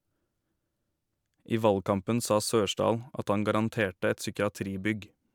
I valgkampen sa Sørsdahl at han garanterte et psykiatribygg.